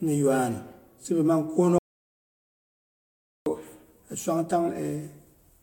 ni yuwan sibibi mang kwonon hi swang tang eh